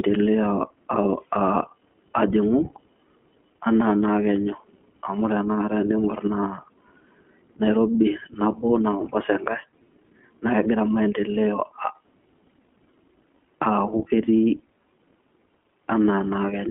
maendeleo aa aajing'u enaa naakenyu amu ore tenakata tenidol naa Nairobi enkae naa Mombasa engae naa kegira maendeleo aaku ketii enaa naakenyu.